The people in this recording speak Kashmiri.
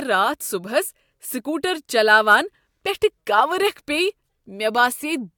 راتھ صبحس سکوٹر چلاوان پیٹھہٕ كاوٕ ریكھ پییہِ، مے باسییہِ